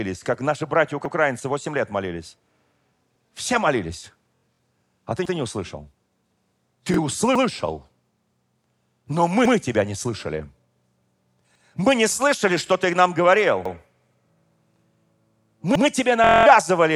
молились, как наши братья-украинцы 8 лет молились. Все молились, а ты не услышал. Ты услышал, но мы тебя не слышали. Мы не слышали, что ты нам говорил. Мы тебе навязывали